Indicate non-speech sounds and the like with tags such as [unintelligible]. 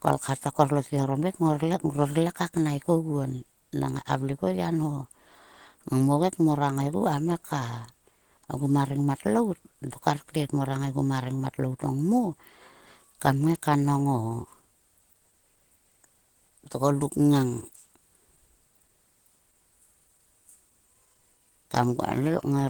kolkha to korlotge orom yek ngrorlek [unintelligible] ngrorlek ka knaik oguon. Nang ngaka vle kuon gia nho. Ngmo yek ngora ngaigu kam ngai ka. Ogu ma rengmat lout. Dok kar ktet, mora ngaigu ma rengmat lout ngmo. Kam ngai ka nhong o tgoluk ngang. Kam lol ka